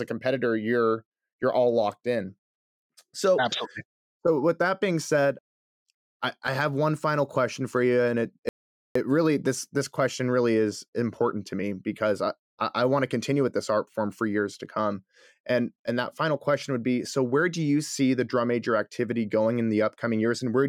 a competitor you're you're all locked in so absolutely. So with that being said, I, I have one final question for you, and it it really this this question really is important to me because I. I want to continue with this art form for years to come, and and that final question would be: so where do you see the drum major activity going in the upcoming years, and where